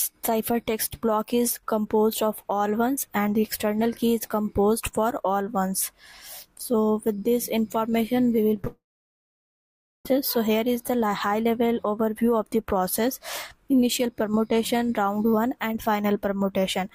ciphertext block is composed of all ones and the external key is composed for all ones so with this information we will process so here is the high level overview of the process initial permutation round one and final permutation